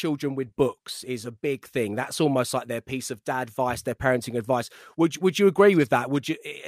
children with books is a big thing. That's almost like their piece of dad advice, their parenting advice. Would would you agree with that? Would you,